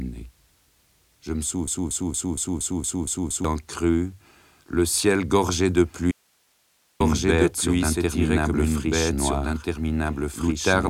Je me souviens, en crue, le ciel gorgé de pluie une bête sur d'interminables friches noires. L'outarde